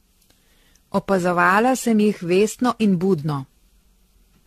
Opazovala sem jih vestno in budno.